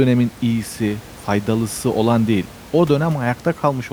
dönemin iyisi, faydalısı olan değil, o dönem ayakta kalmış